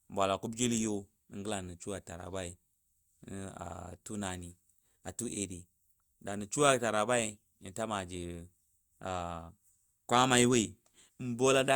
nəngo ni gəla nə tarabai a two eight nə shu Tarabai nəngo nən ta maaji kwaama woi